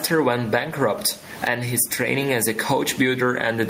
went bankrupt and his training as a coach-builder ended